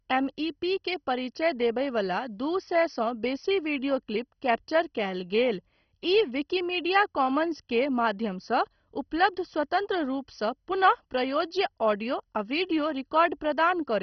MEP के परिचय देबयवला दू सए सँ बेसी वीडियो क्लिप कैप्चर कयल गेल, ई विकिमीडिया कॉमन्सके माध्यमसँ उपलब्ध स्वतन्त्र रूपसँ पुनः प्रयोज्य ऑडियो आ वीडियो रिकॉर्ड प्रदान